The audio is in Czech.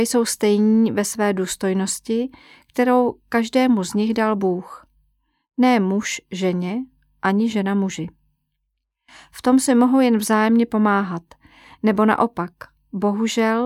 jsou stejní ve své důstojnosti, kterou každému z nich dal Bůh. Ne muž ženě, ani žena muži. V tom si mohou jen vzájemně pomáhat, nebo naopak, bohužel,